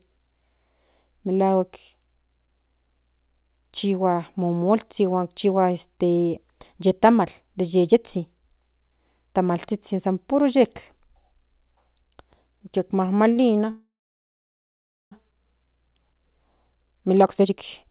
melahuak chihua momolzhin chihua este ye tamal de yeyetsin tamalzhizhin san puro yetl yut mamalina melahuak se